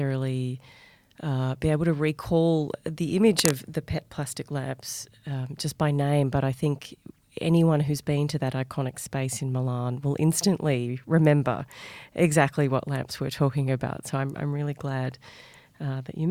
necessarily uh, be able to recall the image of the PET Plastic Labs um, just by name, but I think anyone who's been to that iconic space in Milan will instantly remember exactly what lamps we're talking about. So I'm, I'm really glad uh, that you